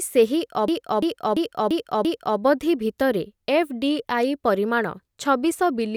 ସେହି ଅବଧି ଭିତରେ ଏଫ୍‌.ଡି.ଆଇ. ପରିମାଣ ଛବିଶ